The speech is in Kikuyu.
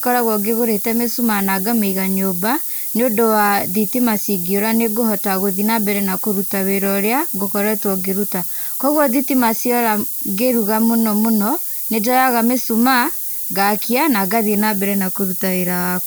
nĩngĩkoragwo ngĩgũrĩte mĩcumaa na ngamĩiga nyũmba nĩũndu wa thitima cingĩũra nĩngũhota gũthĩi na mbere na kũruta wĩra ũrĩa ngukoretwo ngĩruta koguo thitima ciora ngĩruga mũno mũno nĩnjoyaga mĩcumaa ngakia na ngathi na mbere na kũruta wĩra